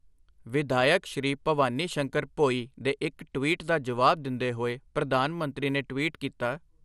ਵਿਧਾਇਕ ਸ਼੍ਰੀ ਭਬਾਨੀ ਸ਼ੰਕਰ ਭੋਈ ਦੇ ਇੱਕ ਟਵੀਟ ਦਾ ਜਵਾਬ ਦਿੰਦੇ ਹੋਏ, ਪ੍ਰਧਾਨ ਮੰਤਰੀ ਨੇ ਟਵੀਟ ਕੀਤਾ